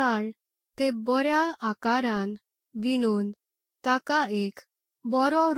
झाल ते बोरें आकारां विन्नूँग। ताका एक बरो